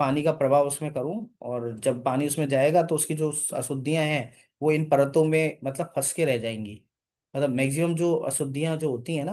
पानी का प्रवाह उसमें करूं और जब पानी उसमें जाएगा तो उसकी जो अशुद्धियां हैं वो इन परतों में मतलब फंस के रह जाएंगी मतलब मैक्सिमम जो अशुद्धियां जो होती हैं ना